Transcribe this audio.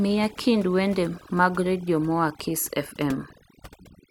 miya kind wende mag redio moa kiss f.m.